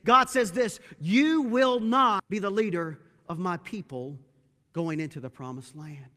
God says this You will not be the leader of my people going into the promised land.